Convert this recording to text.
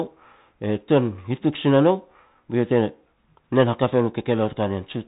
nou, e tuan hituk sin e nou be te nen hakap e nu kekeleo te ka na ien, jiu